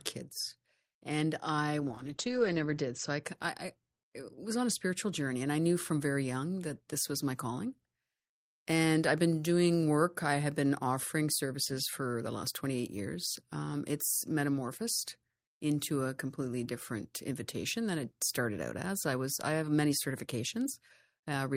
kids, and I wanted to. I never did. So I, I, I was on a spiritual journey, and I knew from very young that this was my calling. And I've been doing work. I have been offering services for the last 28 years. Um, it's metamorphosed into a completely different invitation than it started out as. I was I have many certifications, uh,